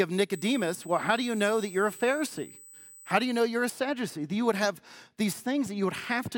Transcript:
of Nicodemus, well, how do you know that you're a Pharisee? How do you know you're a Sadducee? That you would have these things that you would have to